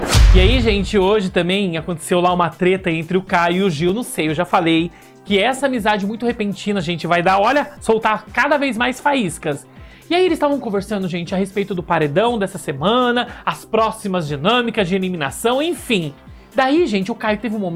E aí, gente, hoje também aconteceu lá uma treta entre o Caio e o Gil, não sei, eu já falei que essa amizade muito repentina, gente, vai dar, olha, soltar cada vez mais faíscas. E aí eles estavam conversando, gente, a respeito do paredão dessa semana, as próximas dinâmicas de eliminação, enfim. Daí, gente, o Caio teve um